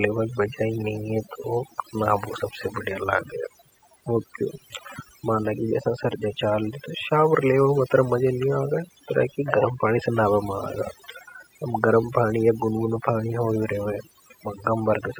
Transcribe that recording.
लेवा की बजाई नहीं है तोमें नाबो बढ़िया लागे वो क्यों माना की जसा सर्दियां चाल रि जतरा की गर्म पानी से नबा में आगा। अब गर्म पानी गुनगुन पानी होयो रेवे मंगा में बरकर